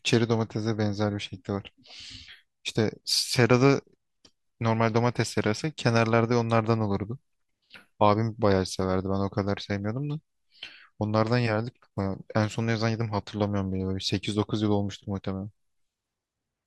çeri domatese benzer bir şekli var. İşte serada normal domates serası kenarlarda onlardan olurdu. Abim bayağı severdi. Ben o kadar sevmiyordum da. Onlardan yerdik. Bayağı- En son ne zaman yedim hatırlamıyorum bile. Böyle 8-9 yıl olmuştur muhtemelen.